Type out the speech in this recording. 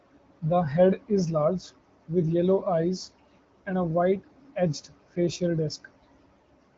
The head is large, with yellow eyes and a white-edged facial disc.